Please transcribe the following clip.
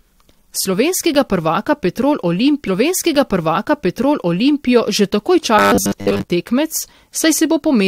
Slovenskega prvaka Petrol Olimpijo že takoj čaka zahteven tekmec, saj se bo